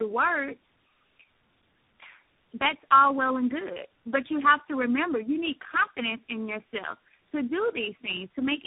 words, that's all well and good. But you have to remember you need confidence in yourself to do these things, to make